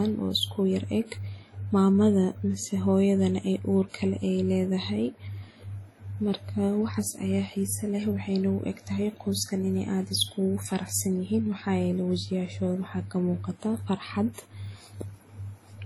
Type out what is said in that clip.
oo iskuyara eg mamada mise hooyada ey uur ledahay marka waxas aya xiisa leh wexyna uegtahay qoyskan iney aad iskugu faraxsanyihiin maxayele wajiyashoda waxa kamuqataa farxad.